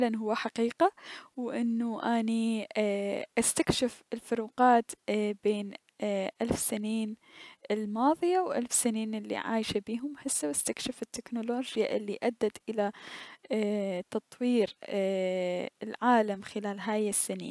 هو حقيقة، و انو اني اي - استكشف الفروقات بين اي- الف سنين الماضية و ألف سنين العايشة بيهم هسه و استكشف التكنولوجيا الي ادت الى اي-تطوير اي-العالم خلال هاي السنين.